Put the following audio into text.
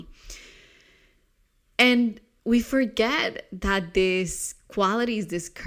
And we forget that these qualities, these